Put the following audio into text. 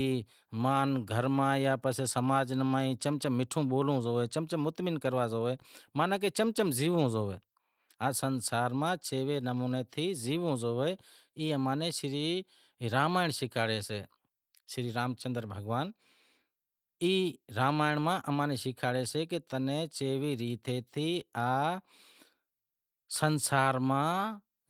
مان دھرم سماج میں چم چم میٹھو بولنڑو زوئے، چم چم مطعمن کرنڑو زوئے ماناں چم چم زیونڑو زوئے، آز سنسار ماں کیوے طریقے تھی جیونڑو زوئے، ای ماناں شری رامائنڑ شیکھائے شے، شری رامچندر بھگوان ای رامائینڑ ماں امیں سیکھاڑے سے کہ تنیں کیوی ریت ایئے سنسار میں